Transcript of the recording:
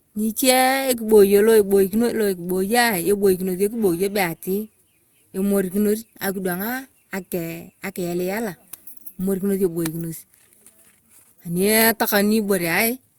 ngiche ekiboi lo boi ebuikinos ekiboi be ati emorikinus akidwang akiyalayala emorkinos eboikinus ani etakanuni ai ebore